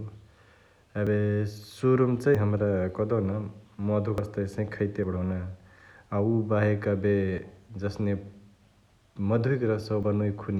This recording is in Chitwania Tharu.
। एबे सुरुमा चैं हमरा कहदेउन मधुक रस त एसही खैते बडहु न अ उ बहेक एबे जसने मधुकै रसवा बनोइकी